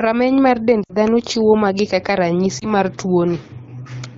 Rameny mar dend dhano chiwo magi kaka ranyisi mar tuo ni.